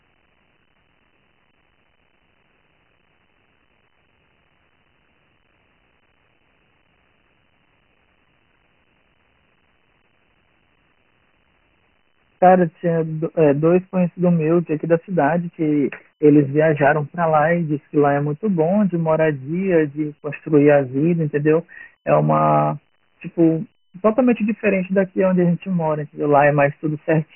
Cara, tinha do- é, dois conhecidos meus que é aqui da cidade que eles viajaram para lá e disse que lá é muito bom de moradia, de construir a vida, entendeu? É uma, tipo, totalmente diferente daqui onde a gente mora, entendeu? Lá é mais tudo certinho,